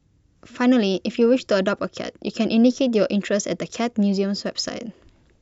finally if you wish to adopt A cat you can indicate your interest at the cat museum's website